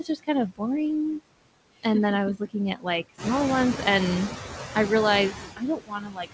is just kind of boring. And then I was looking at like some other ones and I realized I don't want to like learn